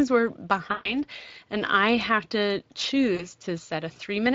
we're behind, and I have to choose to set a three minute